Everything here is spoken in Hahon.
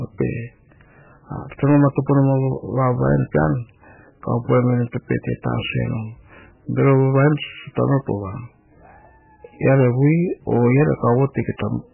patsan matopo u nom ovavaen pean ka op wa em vani tsa pe te tasu enom bero vava en to sa sata nor po ve ara e viu or eara e kaovo to